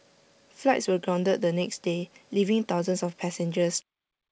flights were grounded the next day leaving thousands of passengers stranded